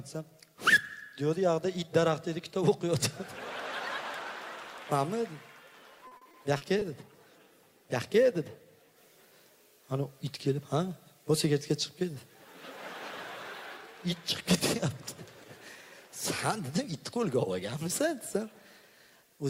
desam deyapti yoqda it daraxt edi kitob o'qiyotdi manmi dedi buyoqga dedi buyoqga dedi ana it kelib ha bo'l sigaretga chiqib keldi itga ketyapti san dedim qo'lga olganmisan desam